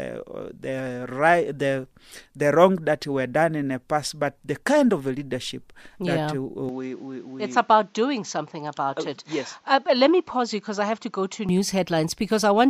uh, the right the the wrong that were done in the past, but the kind of leadership that yeah. we, we, we, It's about doing something about uh, it. Yes. Uh, let me pause you because I have to go to news headlines because I want